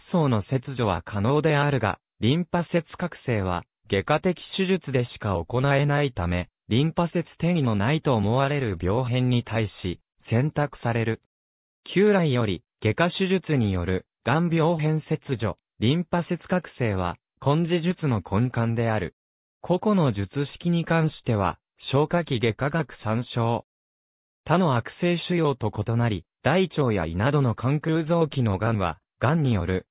層の切除は可能であるが、リンパ節覚醒は外科的手術でしか行えないため、リンパ節転移のないと思われる病変に対し、選択される。旧来より、外科手術による、癌病変切除、リンパ節覚醒は、根治術の根幹である。個々の術式に関しては、消化器外科学参照。他の悪性腫瘍と異なり、大腸や胃などの関空臓器の癌は、癌による